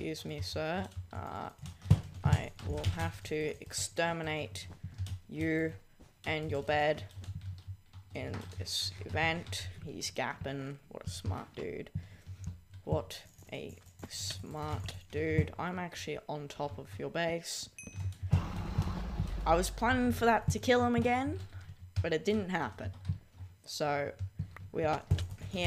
Excuse me, sir. Uh, I will have to exterminate you and your bed in this event. He's gapping. What a smart dude. What a smart dude. I'm actually on top of your base. I was planning for that to kill him again, but it didn't happen. So, we are here